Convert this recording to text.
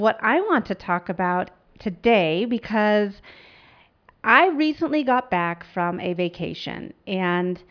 what I want to talk about today because I recently got back from a vacation. And